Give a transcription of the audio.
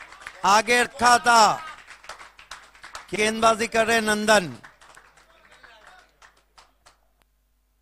आगे रखा था क्या गेंदबाजी कर रहे नंदन